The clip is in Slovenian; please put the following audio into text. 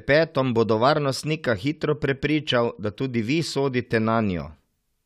klepetom bodo varnostnika hitro prepričal, da tudi vi sodite nanjo.